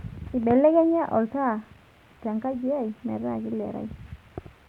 imbelekenya oltaa te nkaji ai metaa kelerai